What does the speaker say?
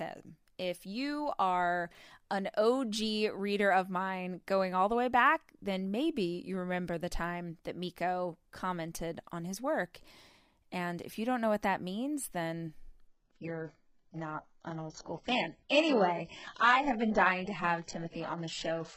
him. If you are an OG reader of mine going all the way back, then maybe you remember the time that Miko commented on his work. And if you don't know what that means, then you're not an old school fan. Anyway, I have been dying to have Timothy on the show